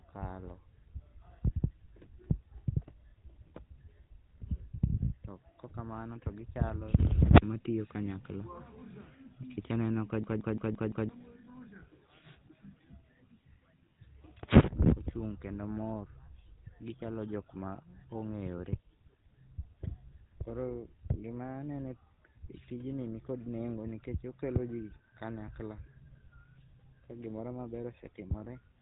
okalo to kok kamano to gichalo joma tiyo kanyakla nikech aneno ka ochung' kendo mor. Gichalo jok ma ong'eyore. Koro gima aneno e tijni ni kod neng'o nikech okelo ji kanyakla. Ka gimoro meber osetimore